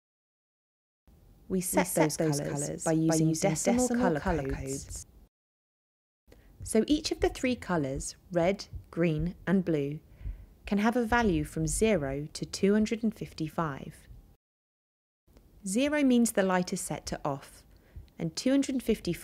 We set those colours by using decimal colour codes. So each of the three colours, red, green, and blue, can have a value from 0 to 255. 0 means the light is set to off, and 255